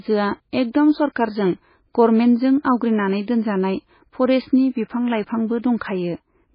हाजोआ एकदम सरखारजों गरमेन्थजों आवग्रिनानै दोनजानाय फरेस्टनि बिफां लायफांबो दंखायो